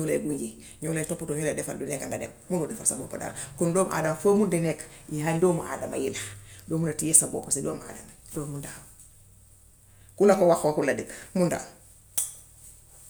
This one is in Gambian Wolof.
lay mujje, ñoo lay toppatoo balaa ke nga dem. Munoo defal sa boppa dara. Kon doom-aadama foo mun di nekk yahaak doomi aadama yi la. Doo mun a tiye sa boppa si doom-aadama yi. Loolu mënta am. Ku la ko wax waxula dëgg, mënta am.